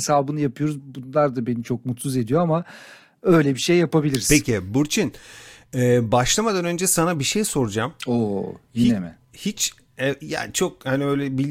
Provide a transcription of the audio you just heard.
hesabını yapıyoruz bunlar da beni çok mutsuz ediyor ama öyle bir şey yapabiliriz. Peki Burçin e, başlamadan önce sana bir şey soracağım. Oo yine hiç, mi? Hiç e, yani çok hani öyle bilgi